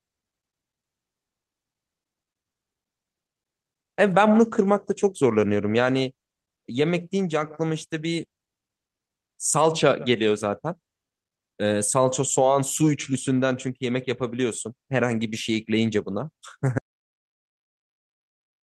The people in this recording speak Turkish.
e, ben bunu kırmakta çok zorlanıyorum. Yani yemek deyince aklıma işte bir salça geliyor zaten. E, salça, soğan, su üçlüsünden çünkü yemek yapabiliyorsun. Herhangi bir şey ekleyince buna.